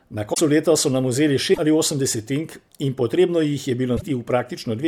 Na koncu leta so nam vzeli šest ali osem desetink in potrebno jih je bilo nadomestiti v praktično